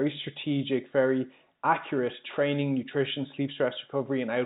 strategic, very accurate training, nutrition, sleep, stress recovery, and